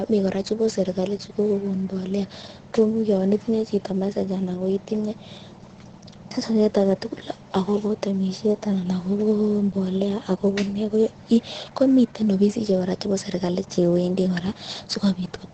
mi koraa chebo serikali chekokekon mbolea kou yon itinye chito message.